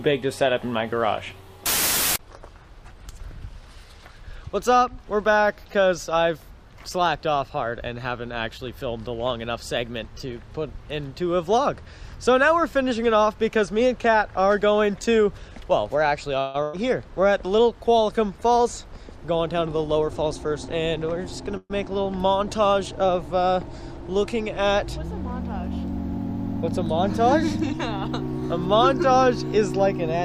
big to set up in my garage. What's up? We're back because I've slacked off hard and haven't actually filmed a long enough segment to put into a vlog. So now we're finishing it off because me and Kat are going to, well, we're actually already here. We're at the Little Qualicum Falls, going down to the lower falls first, and we're just gonna make a little montage of uh, looking at... What's a montage? What's a montage? yeah. A montage is like an